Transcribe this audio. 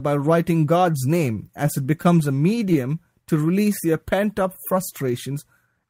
by writing God's name as it becomes a medium to release their pent up frustrations,